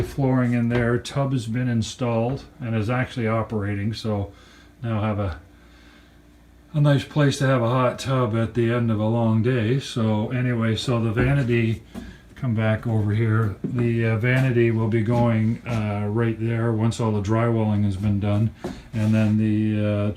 flooring in there. Tub has been installed and is actually operating. So now have a a nice place to have a hot tub at the end of a long day. So anyway, so the vanity, come back over here, the uh, vanity will be going uh, right there once all the drywalling has been done. And then the uh,